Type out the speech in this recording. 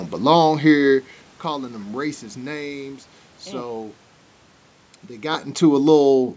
belong here," calling them racist names. So. Mm they got into a little